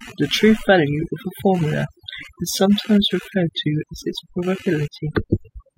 The truth value of a formula is sometimes referred to as its probability.